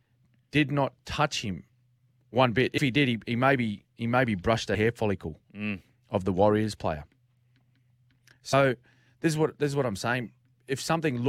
did not touch him one bit. If he did, he, he maybe he maybe brushed a hair follicle mm. of the Warriors player. So this is what this is what I'm saying. If something